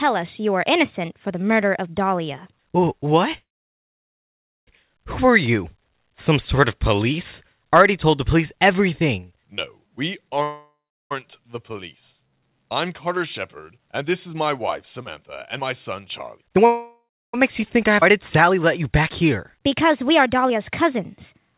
tell us you are innocent for the murder of Dahlia. What? Who are you? Some sort of police? I already told the police everything. No, we aren't the police. I'm Carter Shepard, and this is my wife, Samantha, and my son, Charlie. Then what makes you think I have Why did Sally let you back here? Because we are Dahlia's cousins.